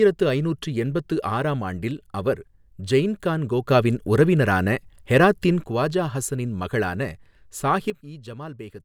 ஆயிரத்து ஐநூற்று எண்பத்து ஆறாம் ஆண்டில் அவர் ஜெயன் கான் கோகாவின் உறவினரான ஹெராத்தின் க்வாஜா ஹாசனின் மகளான சாஹிப் இ ஜமால் பேகத்தை